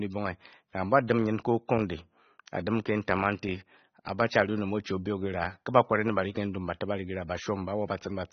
dyibonge. a-dim, fim okoodi a-ribi nta mante ari onat muu edu o ebi kyiraaa ba-kware ne bari ke ndure ba-ta ng bari kyira da mii ba-cen n ba